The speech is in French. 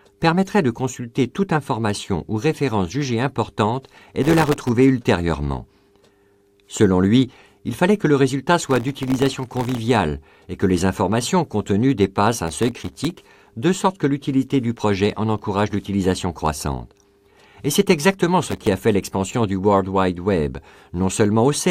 permettrait de consulter toute information ou référence jugée importante et de la retrouver ultérieurement. Selon lui, il fallait que le résultat soit d'utilisation conviviale et que les informations contenues dépassent un seuil critique, de sorte que l'utilité du projet en encourage l'utilisation croissante. Et c'est exactement ce qui a fait l'expansion du World Wide Web, non seulement au